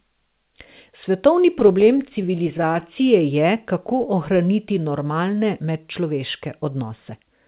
Svetovni problem civilizacije je, kako ohraniti normalne medčloveške odnose.